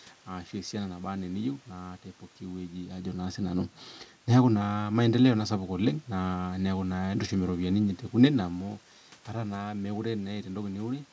naabanaa iniyiou , neeku naa maendeleo ena sapuk ooleng amuu meekure naa eeta entoki niure